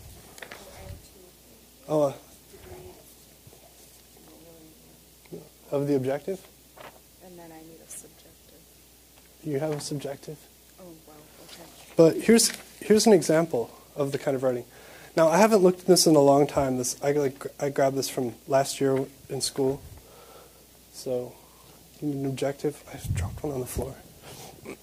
Oh, uh, of the objective? And then I need a subjective. You have a subjective? Oh, wow, okay. But here's, here's an example of the kind of writing. Now, I haven't looked at this in a long time. This I, like, I grabbed this from last year in school. So need an objective? I just dropped one on the floor.